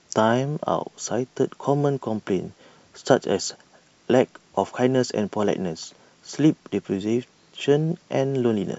Time Out cited common complaints such as lack of kindness and politeness sleep and